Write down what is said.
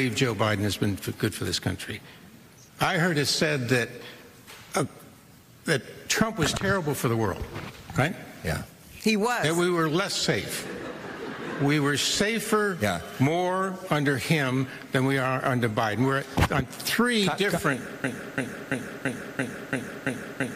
Joe Biden has been good for this country. I heard it said that uh, that Trump was terrible for the world, right? Yeah. He was. That we were less safe. We were safer, yeah. more under him than we are under Biden. We're on three different